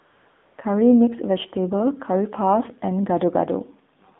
Curry Mixed Vegetable Curry Puff and Gado Gado